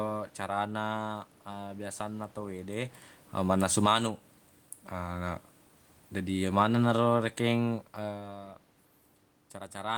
carana biasanna tawwede mannasu manuq, jadi yemaneng naro rekeng cara-carana